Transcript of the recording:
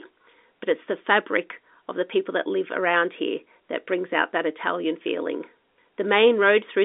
but it's the fabric of the people that live around here that brings out that Italian feeling. The main road through